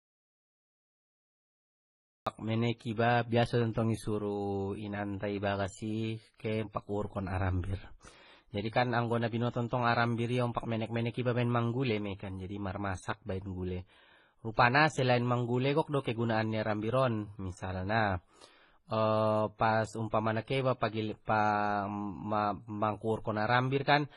ompak menek iba biaso dentong i suru inanta i bagas i ke pakuhurkon arambir jadi kan anggo na binoto arambir i ompak menek menek iba baen manggule mei kan marmasak baen gule, rupana selain manggule gok do kegunaan ni arambir on misalna pas umpamana ke iba pagiling mangkuhurkon arambir kan